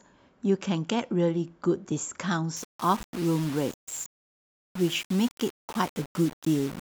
you can get really good discounts off room rates which make IT quite A good deal